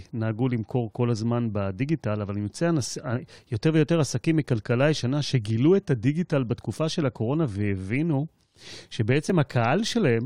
נהגו למכור כל הזמן בדיגיטל, אבל אני מוצא הנס... אה, יותר ויותר עסקים מכלכלה ישנה שגילו את הדיגיטל בתקופה של הקורונה והבינו שבעצם הקהל שלהם